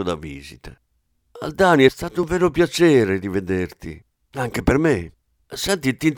da visita. Aldani, è stato un vero piacere rivederti. Anche per me. Senti, ti